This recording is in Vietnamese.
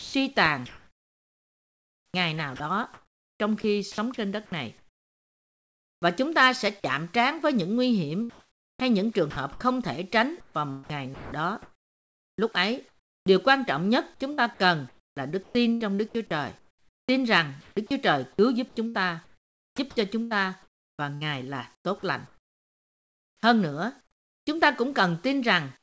suy tàn ngày nào đó trong khi sống trên đất này và chúng ta sẽ chạm trán với những nguy hiểm hay những trường hợp không thể tránh vào một ngày nào đó lúc ấy điều quan trọng nhất chúng ta cần là đức tin trong đức chúa trời tin rằng đức chúa trời cứu giúp chúng ta giúp cho chúng ta và ngài là tốt lành hơn nữa chúng ta cũng cần tin rằng